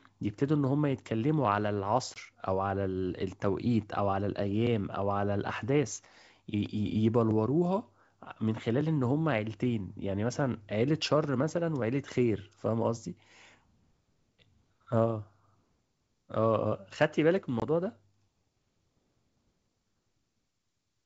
يبتدوا ان هم يتكلموا على العصر او على ال- التوقيت او على الايام او على الاحداث ي- ي- يبلوروها من خلال ان هم عيلتين يعني مثلا عيلة شر مثلا وعيلة خير فاهم قصدي؟ اه اه اه خدتي بالك من الموضوع ده؟